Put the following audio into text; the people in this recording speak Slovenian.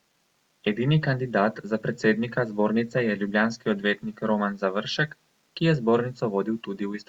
Edini kandidat za predsednika zbornice je ljubljanski odvetnik Roman Završek, ki je zbornico vodil tudi v